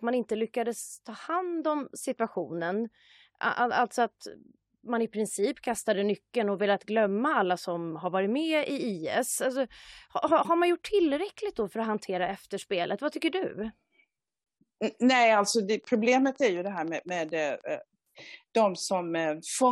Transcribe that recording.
man inte lyckades ta hand om situationen. Alltså att man i princip kastade nyckeln och velat glömma alla som har varit med i IS. Alltså, har, har man gjort tillräckligt då för att hantera efterspelet? Vad tycker du? Nej, alltså det, problemet är ju det här med, med eh, de som eh,